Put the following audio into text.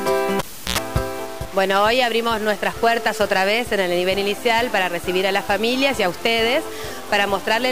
Bueno, hoy abrimos nuestras puertas otra vez en el nivel inicial para recibir a las familias y a ustedes para mostrarles